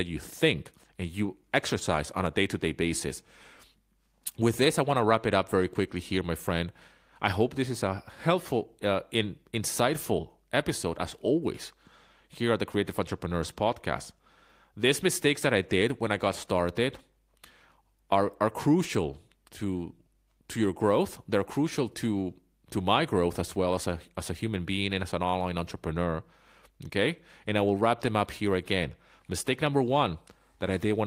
that you think and you exercise on a day-to-day basis. With this, I want to wrap it up very quickly here, my friend. I hope this is a helpful, uh, in, insightful episode, as always, here at the Creative Entrepreneurs Podcast. These mistakes that I did when I got started are, are crucial to to your growth. They're crucial to to my growth as well as a as a human being and as an online entrepreneur. Okay, and I will wrap them up here again. Mistake number one that I did when